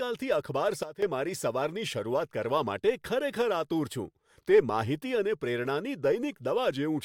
અખબાર સાથે મારી સવારની શરૂઆત કરવા માટે ખરેખર આતુર છું. તે માહિતી અને પ્રેરણાની દૈનિક દવા જેવું